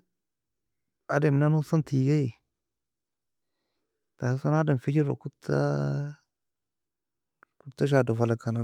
ademin nanna hosan teagai, ta hosan adem fejiro kota, kota shadoka fala,